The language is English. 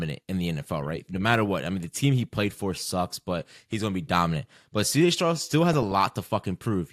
in the NFL, right? No matter what. I mean, the team he played for sucks, but he's gonna be dominant. But CJ Stroud still has a lot to fucking prove.